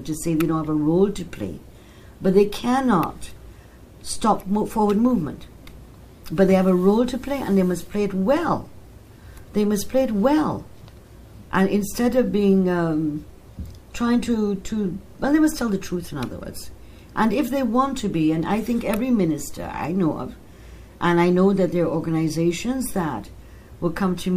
and to say they don't have a role to play, but they cannot stop mo forward movement. But they have a role to play and they must play it well. They must play it well. And instead of being um, trying to, to, well, they must tell the truth, in other words. And if they want to be, and I think every minister I know of, and I know that there are organizations that will come to